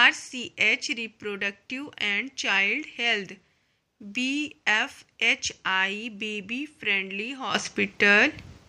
RCH Reproductive and Child Health BFHI baby friendly hospital